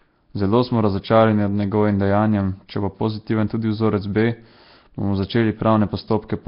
Zelo smo razočarani nad njegovim dejanjem, če bo pozitiven tudi vzorec B, bomo začeli pravne postopke